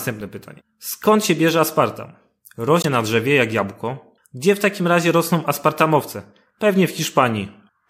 następne pytanie. Skąd się bierze aspartam? Rośnie na drzewie jak jabłko? Gdzie w takim razie rosną aspartamowce? Pewnie w Hiszpanii.